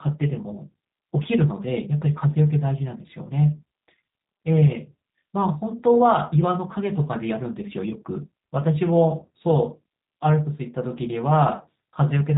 買ってても起きるので、やっぱり風よけ大事なんですよね。ええ。まあ本当は岩の陰とかでやるんですよ、よく。私もそう、アルプス行った時には、風よけ